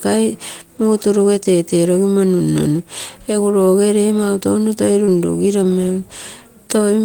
kaikai muu turuge teteloge nunnunnu egu loge lee mau toutou runrugiromei egu loge lee toi